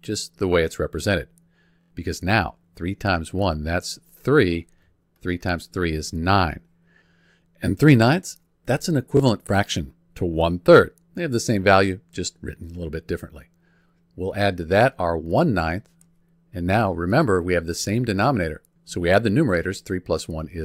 just the way it's represented. Because now, 3 times 1, that's 3. 3 times 3 is 9. And 3 ninths, that's an equivalent fraction to 1 third. They have the same value, just written a little bit differently. We'll add to that our 1 ninth. And now remember, we have the same denominator. So we add the numerators, 3 plus 1